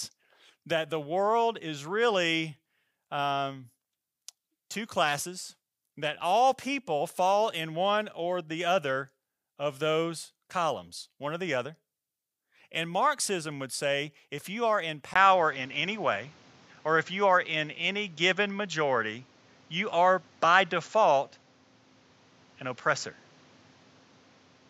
that the world is really um, two classes that all people fall in one or the other of those columns, one or the other. And Marxism would say if you are in power in any way, or if you are in any given majority, you are by default an oppressor.